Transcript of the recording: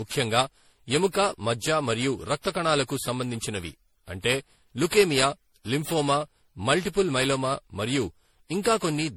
ముఖ్యంగా ఎముక మజ్జ మరియు రక్త కణాలకు సంబంధించినవి అంటే లుకేమియా, లింఫోమా, మల్టిపుల్ మైలోమా మరియు ఇంకా కొన్ని